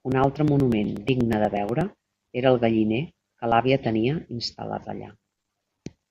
Un altre monument digne de veure era el galliner que l'àvia tenia instal·lat allà.